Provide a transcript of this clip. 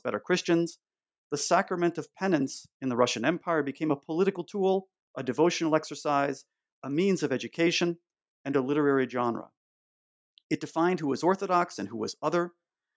better Christians, the sacrament of penance in the Russian Empire became a political tool, a devotional exercise, a means of education, and a literary genre. It defined who was Orthodox and who was other.